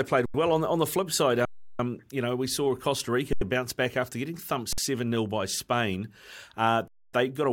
played well. On the, on the flip side, um, you know, we saw Costa Rica bounce back after getting thumped seven 0 by Spain. Uh, they got a